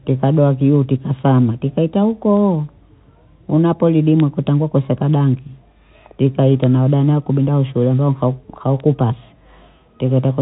teka doha viyuu teka sama teka ita hukooo unapodidima kutangwa koseka dange, tikaita nawada na kubinda aho shule ndo ha- haukupasi teketa